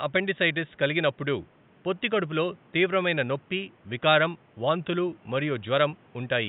Appendicitis కలిగినప్పుడు పొత్తికడుపులో తీవ్రమైన నొప్పి, వికారం, వాంతులు మరియు జ్వరం ఉంటాయి.